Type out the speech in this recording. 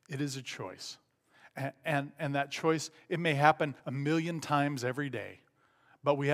It is a choice. And, and, and that choice, it may happen a million times every day, but we